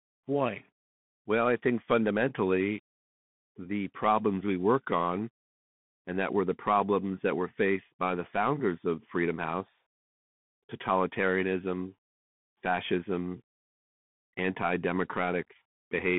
Why? Well, I think fundamentally, the problems we work on, and that were the problems that were faced by the founders of Freedom House totalitarianism, fascism, anti democratic